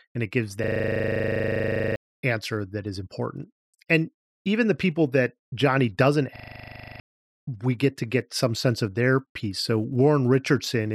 And it gives that answer that is important. And even the people that Johnny doesn't we get to get some sense of their piece. So Warren Richardson